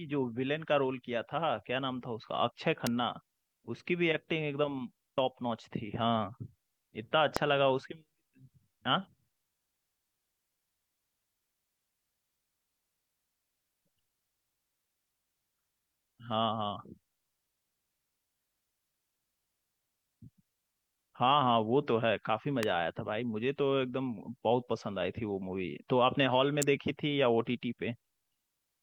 जो विलेन का रोल किया था क्या नाम था उसका अक्षय खन्ना उसकी भी एक्टिंग एकदम टॉप नॉच थी हाँ इतना अच्छा लगा उसकी हाँ हाँ हाँ हाँ हाँ वो तो है काफी मजा आया था भाई मुझे तो एकदम बहुत पसंद आई थी वो मूवी तो आपने हॉल में देखी थी या ओटीटी पे